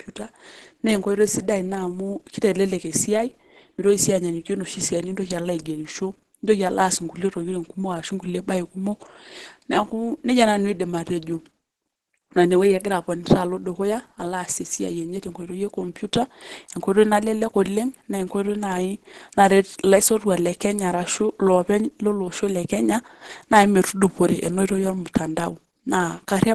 kompyuta neenkoitoi sidai ina amuu keitelelek esiai meitoki sii anyaanyukie noshi siai nintoki alo aigerisho nintoki alo aas nkulie tokitin kumok ashu nkulie bae kumok. Neakuu neija taa nanu aidim atejo naa inewuei agira aponita alo dukuya aloaas esii enye tenkoitoi e kompyuta, enkoitoi nalelek oleng' neenkoitoi nai naret ilaisotuak le Kenya arashu loopeny lolosho le Kenya nai metudupore enooitoi olmutandao. Naa karrep